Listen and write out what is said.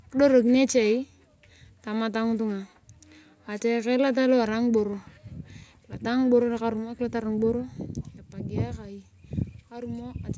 kidorokinechai tamata ngitunga atayaka elata lu arai ngiboro ani arumoni epagia ikai karumo